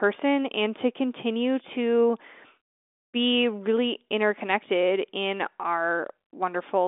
person and to continue to be really interconnected in our wonderful